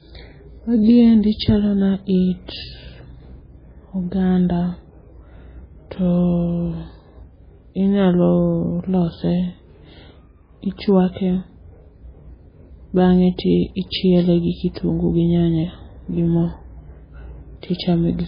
Magi endi chalo na it oganda, to inyalo lose, ichwake, bang'e to ichiele gi kitungu gi nyanya gi moo to ichame gi